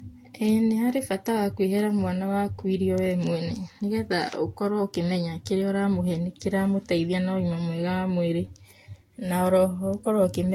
ĩĩ nĩ harĩ bata wa kũĩhera mwana waku irio we mwene nĩgetha ũkorwo ũkĩmenya kĩrĩa ũramũhe nĩ kĩra mũteithia na ũgima mwega wa mũĩrĩ. Na oro ho ũkorwo ũkĩmenya